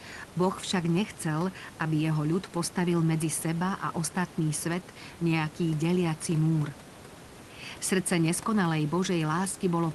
Boh však nechcel, aby jeho ľud postavil medzi seba a ostatný svet nejaký deliaci múr. Srdce neskonalej Božej lásky bolo